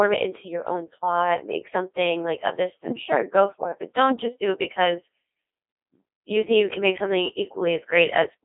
it into your own plot, make something like of this, then sure, go for it. But don't just do it because you think you can make something equally as great as